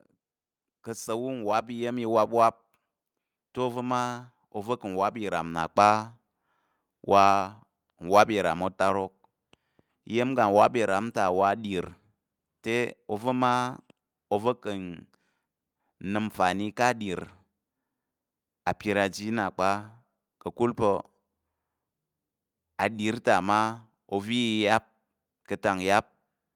ka̱ asa̱l- wu n wap iya̱m iwap wap te ova̱ ma ova̱ ka̱ wap ìram na kpa wa nwap ìram otarok, iya̱m iga nwap ìram ta wa aɗir te ova̱ ma ova̱ ka̱ nəm nfani ká̱ aɗir apir aji yi na kpa ka̱kul pa̱ aɗir ta mma ova̱ i yiyap ka̱ nyap